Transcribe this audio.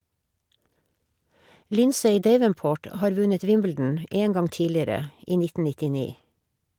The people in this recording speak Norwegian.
Lindsay Davenport har vunnet Wimbledon en gang tidligere - i 1999.